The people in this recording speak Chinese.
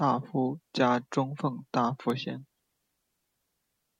大夫加中奉大夫衔。